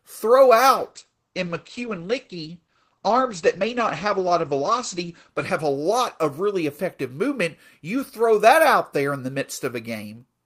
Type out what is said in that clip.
throw out in McHugh and Lickie arms that may not have a lot of velocity, but have a lot of really effective movement, you throw that out there in the midst of a game